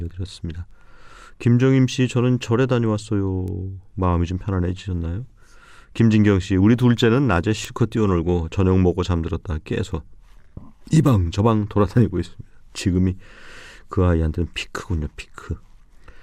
들려드렸습니다. 김정임 씨 저는 절에 다녀왔어요. 마음이 좀 편안해지셨나요? 김진경 씨 우리 둘째는 낮에 실컷 뛰어놀고 저녁 먹고 잠들었다 깨서 이 방 저 방 돌아다니고 있습니다. 지금이 그 아이한테는 피크군요 피크.